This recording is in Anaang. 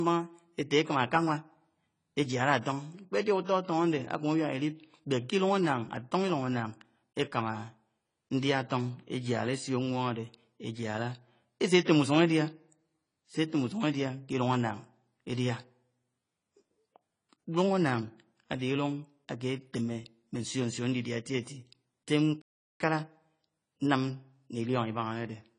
ḿbáhá ete ékámá aḱaẃa ejiala aton, akpediá uto áton áde, ákémé úwiak llip ádé kìlung ánnáng áton llúng ánnáng ekama ñdia áton ejiala ebio, nwon ade esetem, usun edia ke llúng ánnáng ediá llúng ánnáng adé llúng aké eteme mme ñsiọ nlidiá éti éti. Se nkala nnam mme iliano ibaha adede.